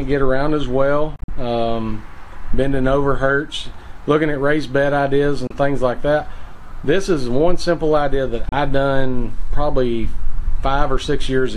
get around as well. Um, bending over hurts. Looking at raised bed ideas and things like that. This is one simple idea that I done probably five or six years